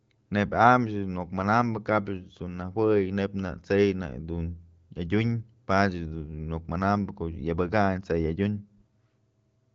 Neyb am du nuk manambë kap ëch dun najuëy neyb nak t'sey dun adyun padyëch ëch du nuk mananbë ko'o anëbëkayn t'sey adyun.